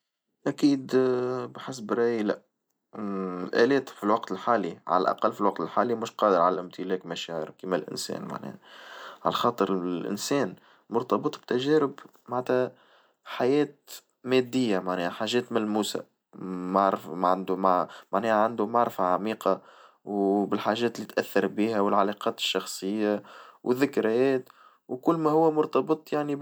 أكيد بحسب رأيي لأ الآلات في الوقت الحالي على الأقل في الوقت الحالي مش قادرة على امتلاك مشاعر كيما الإنسان معناها على خاطر الإنسان مرتبط بتجارب معنتها حياة مادية معنتها حاجات ملموسة معنتها عنده معرفة عميقة وبالحاجات اللي تأثر بيها والعلاقات الشخصية وذكريات وكل ما هو مرتبط يعني